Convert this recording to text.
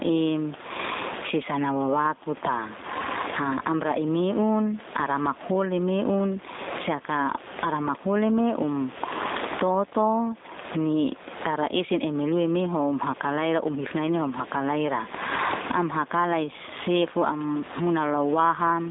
sisana wawakuta. ha amra imeun, arama hule meun seka aramahule, um toto ni tara esen emilui mehun, haka laila um ifnainim am haka laira, am hakalai sefu, am munala waham,